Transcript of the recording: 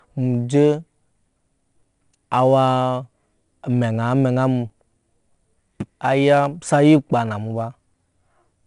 mu je awa meŋ a meŋa mu aya sa nyi kpa na mu ba